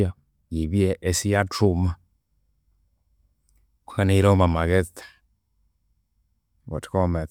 yibye isiyathuma, wanganahirayu omwamaghetse. Iwathekayu omwamaghetse